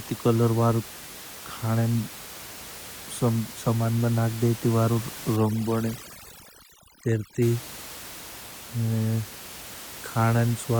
इती कोलर वारू खानें समान में नाखें इती वारू रंग बने तेर ती खानें स्वाद